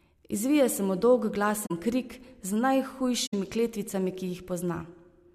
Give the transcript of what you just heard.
Izvije se mu dolg glasen krik z najhujšimi kletvicami, ki jih pozna.